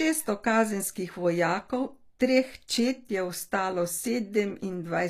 šeststo kazenskih vojakov treh čet je ostalo sedemindvajset